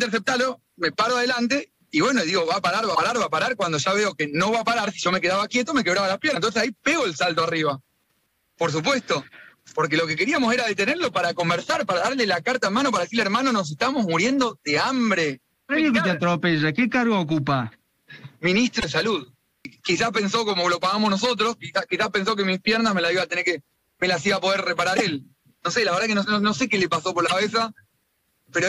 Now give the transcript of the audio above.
interceptarlo, me paro adelante y bueno, digo, va a parar, va parar, va a parar. Cuando ya veo que no va a parar, si yo me quedaba quieto, me quebraba la pierna, Entonces ahí pego el salto arriba. Por supuesto porque lo que queríamos era detenerlo para conversar, para darle la carta en mano, para decirle, hermano, nos estamos muriendo de hambre. ¿Qué te atropella? ¿Qué cargo ocupa? Ministro de Salud. Quizás pensó, como lo pagamos nosotros, quizás quizá pensó que mis piernas me las iba a tener que, me poder reparar él. No sé, la verdad que no sé qué le pasó por cabeza, pero